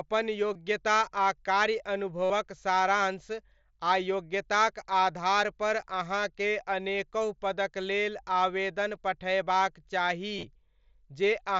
अपन योग्यता आ कार्य अनुभवक सारांश आ योग्यताक आधारपर अहाँकेँ अनेकहु पदक लेल आवेदन पठयबाक चाही, जे